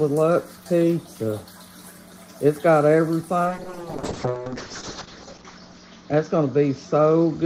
deluxe pizza. It's got everything on it, folks. That's going to be so